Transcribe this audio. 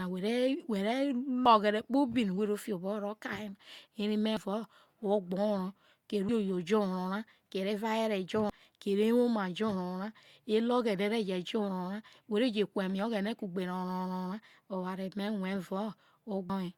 na ke he a te ta ahwo kpobi no o sai fa oto uzuo no omo na wha na oye a re reho efe akpo na kpobi ke fe me oro uzuo no me wha na me re ta he alese ohwo no o sai fa oto rie ke ome na fioboho rai kere uyo yo o jo orro ra kere evawere jo kere ewoma o jo orro ra elo oghene re jo orro ra who ve je ku eme oghene kugbe ro ro orro rai oware no me rei evao egbe oye